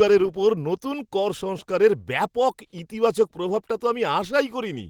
পরিবারের ওপর নতুন কর সংস্কারের ব্যাপক ইতিবাচক প্রভাবটা তো আমি আশাই করিনি।